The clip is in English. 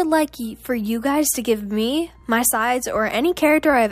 like for you guys to give me, my sides, or any character I've